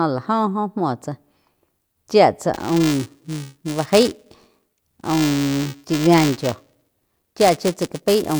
jóh lá óh jo múo tsáh chía tsá aum bá jaig, aum chile ancho chía shiu tsá ká pai aum